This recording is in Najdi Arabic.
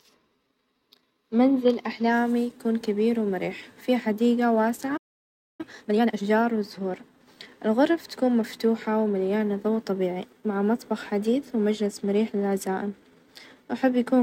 مشروبي المفضل هو طبعًا القهوة العربية استمتع بتحضيرها لأنها طريقة تقليدية، أسويها من البن المحمص أضيف لها هيل ،وماء مغلي، وأخليها يترك شوية عشان يستوي بعدين أقدمها